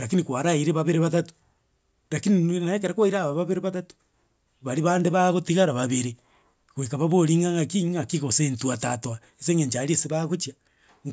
rakini. kwaraire babere batato. rakini nekero kwaire aba babere. Goika bwa bworie nga. nga naki gose itwe atatoa? Ase engenche aria ase bagochia